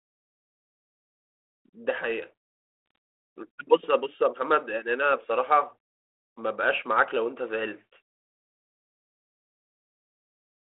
ده حقيقة بص بص يا محمد يعني انا بصراحه ما بقاش معاك لو انت زعلت